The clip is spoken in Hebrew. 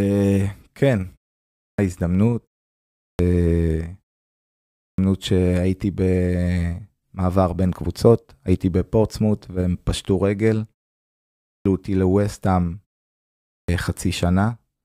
אה, כן, הזדמנות. אה, הייתה הזדמנות שהייתי במעבר בין קבוצות, הייתי בפורצמוט והם פשטו רגל, אותי לווסטאם לחצי שנה,